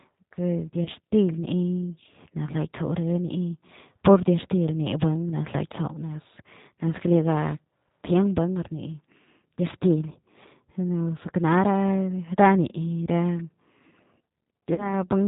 ke de xtilnila naytsorene por de axtilne buen latsaysonneꞌ latsliga tiempbangarni daa xtili, naꞌ saknaraꞌ daneyiraꞌ rambuen